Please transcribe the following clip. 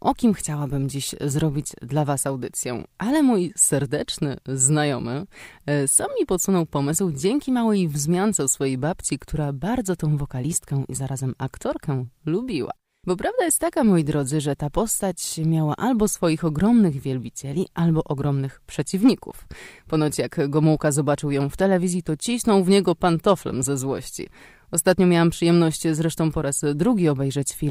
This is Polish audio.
o kim chciałabym dziś zrobić dla was audycję, ale mój serdeczny znajomy e, sam mi podsunął pomysł dzięki małej wzmiance o swojej babci, która bardzo tą wokalistkę i zarazem aktorkę lubiła. Bo prawda jest taka, moi drodzy, że ta postać miała albo swoich ogromnych wielbicieli, albo ogromnych przeciwników. Ponoć jak Gomułka zobaczył ją w telewizji, to cisnął w niego pantoflem ze złości. Ostatnio miałam przyjemność zresztą po raz drugi obejrzeć